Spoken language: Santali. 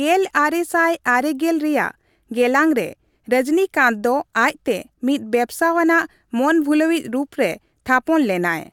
ᱜᱮᱞ ᱟᱨᱮ ᱥᱟᱭ ᱟᱨᱮ ᱜᱮᱞ ᱨᱮᱭᱟᱜ ᱜᱮᱞᱟᱝ ᱨᱮ, ᱨᱚᱡᱽᱱᱤᱠᱟᱱᱛ ᱫᱚ ᱟᱡᱛᱮ ᱢᱤᱫ ᱵᱮᱵᱽᱥᱟ ᱟᱱᱟᱜ ᱢᱚᱱᱵᱷᱩᱞᱟᱹᱣᱤᱡ ᱨᱩᱯ ᱨᱮ ᱛᱷᱟᱯᱚᱱ ᱞᱮᱱᱟᱭ ᱾